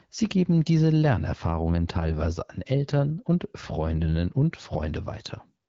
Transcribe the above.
Sie geben diese Lernerfahrungen teilweise an Eltern und Freundinnen und Freunde weiter.